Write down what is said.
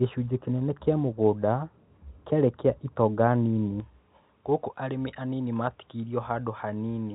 Gĩcunjĩ kĩnene kĩa mũgũnda kĩarĩ kĩa itonga nini, gũkũ arĩmi anini magĩtigĩrwo handũ hanini.